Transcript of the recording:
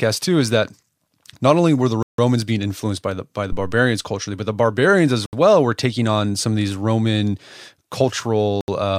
too is that not only were the Romans being influenced by the by the barbarians culturally, but the barbarians as well were taking on some of these Roman cultural